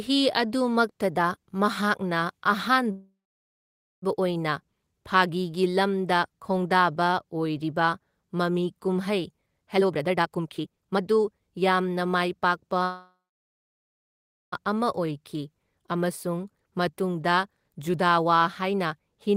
ꯑꯗꯨꯃꯛꯇꯗ ꯃꯍꯥꯛꯅ ꯑꯍꯥꯟꯕ ꯑꯣꯏꯅ ꯐꯥꯒꯤꯒꯤ ꯂꯝꯗ ꯈꯣꯡꯗꯥꯕ ꯑꯣꯢꯔꯤꯕ ꯃꯃꯤꯀꯨꯝꯍꯩ ꯍꯦꯂꯣ ꯕ꯭ꯔꯗꯔꯗ ꯀꯨꯝꯈꯤ, ꯃꯗꯨ ꯌꯥꯝꯅ ꯃꯥꯢꯄꯥꯛꯄ ꯑꯃ ꯑꯣꯏꯈꯤ, ꯑꯃꯁꯨꯡ ꯃꯇꯨꯡꯗ ꯖꯨꯗꯋꯥ ꯍꯥꯢꯅ